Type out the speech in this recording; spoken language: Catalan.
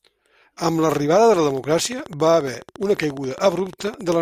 Amb l'arribada de la democràcia, va haver una caiguda abrupta de